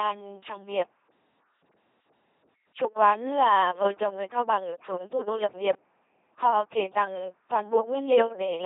lan trong miệng. Chủ quán là vợ chồng người Cao Bằng xuống thủ đô lập nghiệp. Họ kể rằng toàn bộ nguyên liệu để